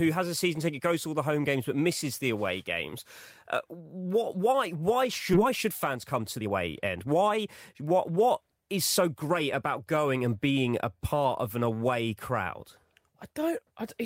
who has a season ticket goes to all the home games but misses the away games uh, what why why should why should fans come to the away end why what what is so great about going and being a part of an away crowd I don't. I, it's,